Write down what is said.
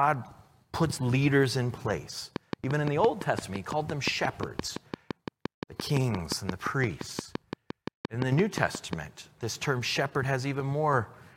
God puts leaders in place. Even in the Old Testament, he called them shepherds, the kings and the priests. In the New Testament, this term shepherd has even more